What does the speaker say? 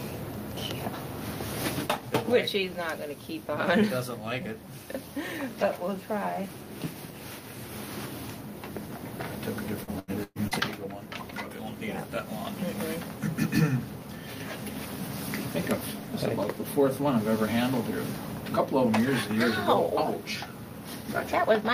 Which he's not gonna keep on, He doesn't like it. but we'll try. I took a different one. I didn't use the eagle one. Probably won't need it that long. Mm-hmm. I think I've- that's about the fourth one I've ever handled here. A couple of them years and years ago. Ouch. That was my